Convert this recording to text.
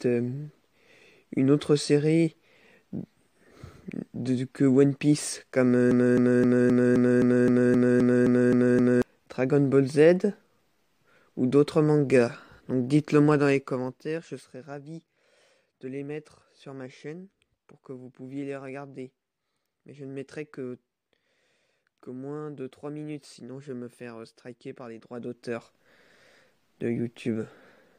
euh, une autre série que One Piece comme euh, Dragon Ball Z ou d'autres mangas donc dites-le moi dans les commentaires, je serais ravi de les mettre sur ma chaîne pour que vous pouviez les regarder. Mais je ne mettrai que, que moins de 3 minutes, sinon je vais me faire striker par les droits d'auteur de YouTube.